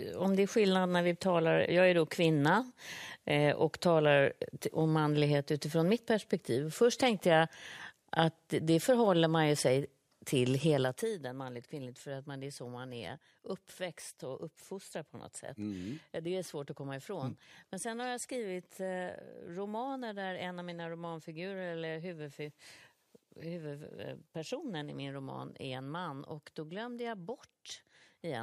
om det är skillnad när vi talar, jag är då kvinna eh, och talar om manlighet utifrån mitt perspektiv. Först tänkte jag att det förhåller man ju sig till hela tiden, manligt kvinnligt, för att man, det är så man är uppväxt och uppfostrad på något sätt. Mm. Det är svårt att komma ifrån. Mm. Men sen har jag skrivit eh, romaner där en av mina romanfigurer, eller huvudpersonen i min roman är en man och då glömde jag bort